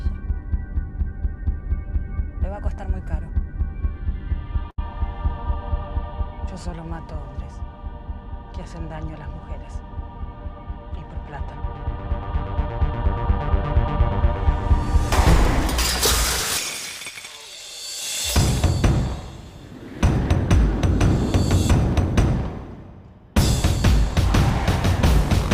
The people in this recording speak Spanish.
Le va a costar muy caro. Yo solo mato hombres que hacen daño a las mujeres.